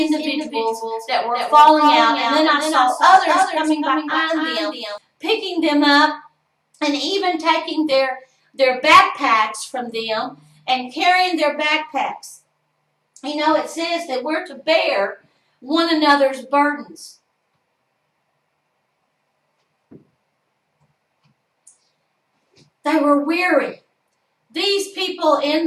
these individuals that were falling out, and then I saw others coming behind them picking them up, and even taking their, their backpacks from them and carrying their backpacks. You know, it says that we're to bear one another's burdens. They were weary. These people in